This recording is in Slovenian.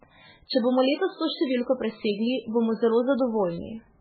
Če bomo letos to številko presegli, bomo zelo zadovoljni.